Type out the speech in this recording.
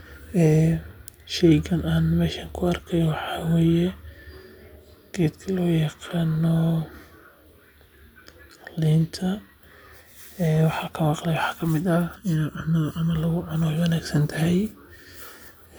Sheygan aan meeshan ku arki haayo waxa waye geedka loo yaqaano liinta cuntada in lagu cuno ayaa wanagsan dadan